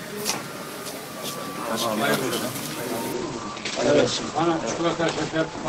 Evet. Bana çikolata şeker